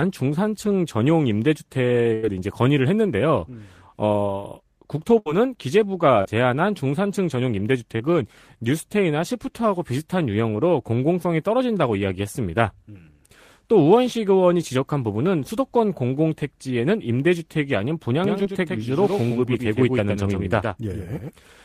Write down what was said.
중산층 전용 임대주택을 이제 건의를 했는데요. 음. 어 국토부는 기재부가 제안한 중산층 전용 임대주택은 뉴스테이나 시프트하고 비슷한 유형으로 공공성이 떨어진다고 이야기했습니다. 음. 또 우원식 의원이 지적한 부분은 수도권 공공택지에는 임대주택이 아닌 분양주택 위주로 공급이 되고 있다는 점입니다. 예. 서울을